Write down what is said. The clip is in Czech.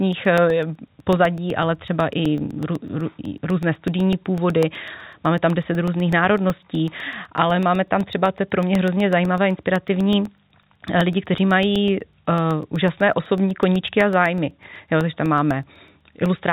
pozadí, ale třeba i různé studijní původy. Máme tam deset různých národností, ale máme tam třeba, to je pro mě hrozně zajímavé, inspirativní lidi, kteří mají uh, úžasné osobní koníčky a zájmy. Jo, takže tam máme